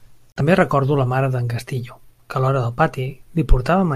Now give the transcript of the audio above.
També recordo la mare d'en Castillo que a l'hora del pati li portava